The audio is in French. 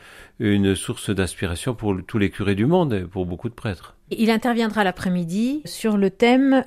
une source d'inspiration pour tous les curés du monde et pour beaucoup de prêtres. Il interviendra l'après-midi sur le thème